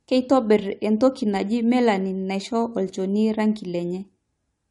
kitobir entoki naaji melanin naisho olchoni orangi lenye.